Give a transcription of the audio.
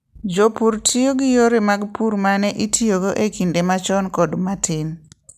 Jopur tiyo gi yore mag pur ma ne itiyogo e kinde machon kod ma tin.